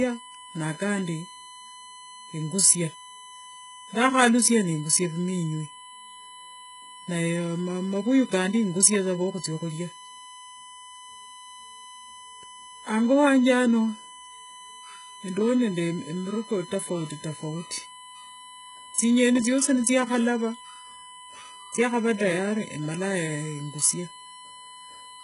nakandi engusia ndakhalusia nengusia vimwinyi naye mavuyu kandi engusia saa vokhuthiakhuria, ango wanje ano ndiwo nende miruko tofauti tafauti, thinyeni thiosi nithiakhalava thiakhava tayari emalanga engusia,